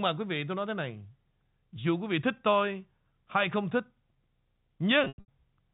mà quý vị tôi nói thế này. Dù quý vị thích tôi hay không thích. Nhưng